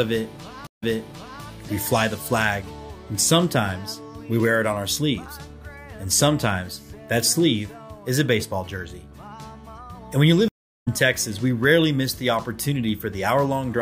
of it. We fly the flag. And sometimes we wear it on our sleeves. And sometimes that sleeve is a baseball jersey. And when you live Texas, we rarely miss the opportunity for the hour long